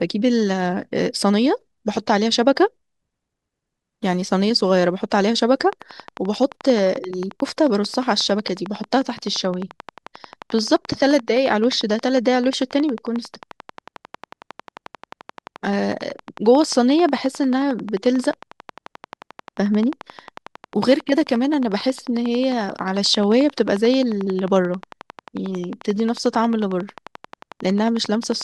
بجيب ال- الصينية بحط عليها شبكة يعني صينية صغيرة بحط عليها شبكة وبحط الكفتة برصها على الشبكة دي بحطها تحت الشواية بالظبط ثلاث دقايق على الوش ده ثلاث دقايق على الوش التاني بيكون آه، جوه الصينية بحس انها بتلزق فاهماني وغير كده كمان انا بحس ان هي على الشواية بتبقى زي اللي بره يعني بتدي نفس طعم اللي بره لانها مش لامسة